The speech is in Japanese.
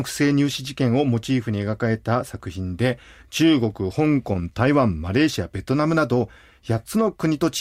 不正入試事件をモチーフに描かれた作品で、中国、香港、台湾、マレーシア、ベトナムなど、8つの国と地